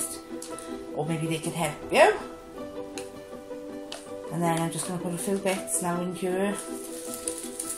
Or maybe they could help you. And then I'm just going to put a few bits now in here.